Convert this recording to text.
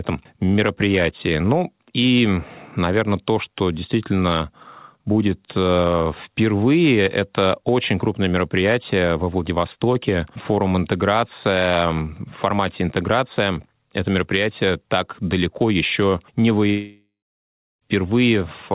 этом мероприятии? Ну, и, наверное, то, что действительно будет э, впервые. Это очень крупное мероприятие во Владивостоке. Форум «Интеграция», в формате «Интеграция» это мероприятие так далеко еще не выезжало, впервые в